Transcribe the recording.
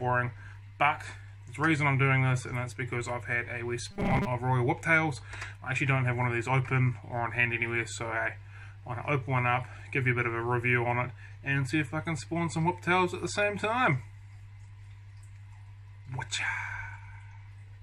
boring, but the reason I'm doing this and that's because I've had a wee spawn of Royal Whiptails. I actually don't have one of these open or on hand anywhere, so I want to open one up, give you a bit of a review on it, and see if I can spawn some Whiptails at the same time. Mucha.